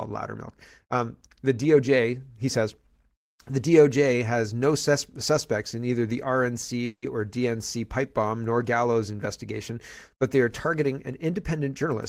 Loudermilk. Um, the DOJ, he says, the DOJ has no sus- suspects in either the RNC or DNC pipe bomb nor Gallows investigation, but they are targeting an independent journalist